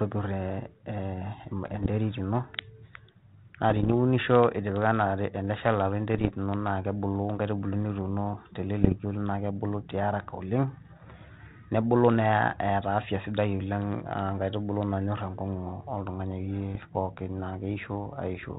kitopir eee enterit ino , naa tiniunisho itipika ele shala enterit naa kebulu ingaitubulu nituuno teleleki naa kebulu tiaraka oleng , nebulu naa eeta cd afya cs sidai oleng , ngaitubulu naanyor enkogu oltungani akeyie , naa keisho aisho